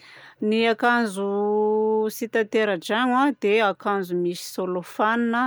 Ny akanjo tsy tantera-drano a dia akanjo misy saolaofanina